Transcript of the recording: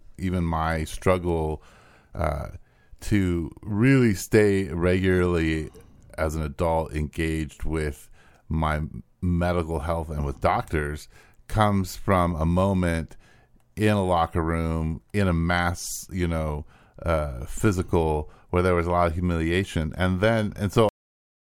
even my struggle uh, to really stay regularly as an adult engaged with my medical health and with doctors comes from a moment in a locker room in a mass you know uh, physical where there was a lot of humiliation and then and so saying